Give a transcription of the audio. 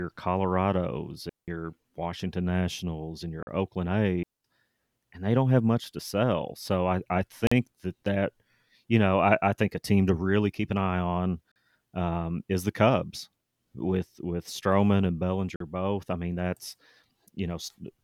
your Colorados your Washington Nationals and your Oakland A's, and they don't have much to sell. So I, I think that that you know, I, I think a team to really keep an eye on um, is the Cubs with with Stroman and Bellinger both. I mean, that's you know,